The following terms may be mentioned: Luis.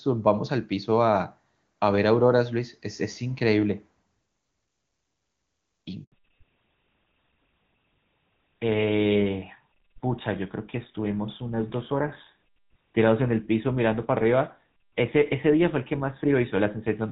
tumbamos al piso a, a ver auroras, Luis, es, es increíble. Y, eh, pucha, yo creo que estuvimos unas dos horas tirados en el piso mirando para arriba. Ese, ese día fue el que más frío hizo, la sensación,